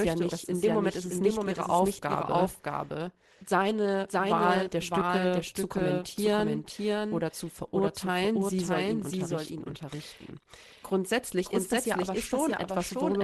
möchte. Das ist ja nicht, in dem Moment ist es nicht ihre Aufgabe, seine Wahl der Stücke zu kommentieren oder zu verurteilen. Sie soll ihn unterrichten. Grundsätzlich ist das ja aber schon etwas, worüber